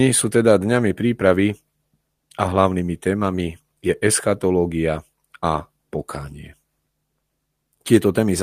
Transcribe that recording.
dni sú teda dňami prípravy a hlavnými témami je eschatológia a pokánie. Tieto témy